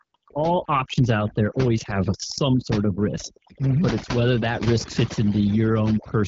all options out there always have some sort of risk, mm-hmm. but it's whether that risk fits into your own personal